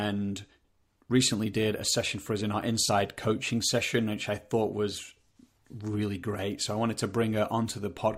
and recently did a session for us in our inside coaching session, which I thought was really great. So I wanted to bring her onto the